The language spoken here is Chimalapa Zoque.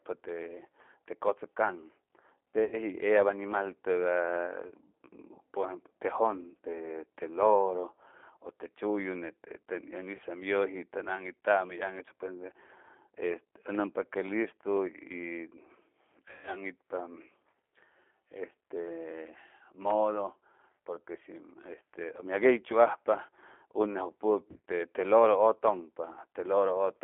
te cotzoc hong lej ellab agmal togay. Por ejemplo, jog te loro b te chuju gete tong tong isaom yuj jog ong itaom t agj itsupoom gete ongompa este listu oj amj itpa este modo por que sim este a jog ejchu ajpa uge edjpoquj te loro otogpa te loro